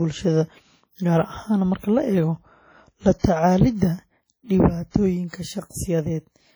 bulshada, gaar ahaan marka la eego la-tacaalidda dhibaatooyinka shakhsiyadeed,